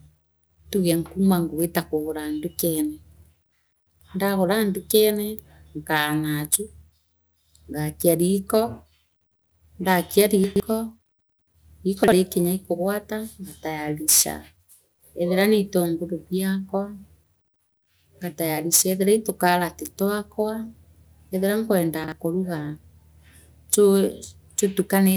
tuuge nkuma gwita kugura ndukene ndaagura ndukene nkaanaju ngaakia niiko ndaakia niiko kiiko riikinya iikugwata ngayanisha ethira niiturenguria biakwa ngatayarisha eethira li tukarati twakwa eethira nkwendaa kuruga ju jutukanite